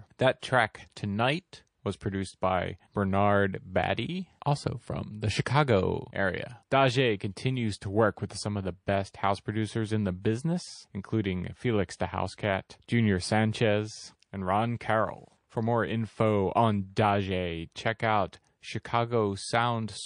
That track, Tonight, was produced by Bernard Badie, also from the Chicago area. Dajae continues to work with some of the best house producers in the business, including Felix the Housecat, Junior Sanchez, and Ron Carroll. For more info on Dajae, check out